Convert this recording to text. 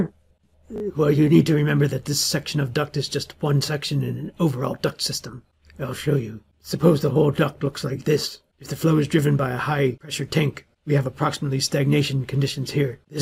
Well, you need to remember that this section of duct is just one section in an overall duct system. I'll show you. Suppose the whole duct looks like this. If the flow is driven by a high pressure tank, we have approximately stagnation conditions here. This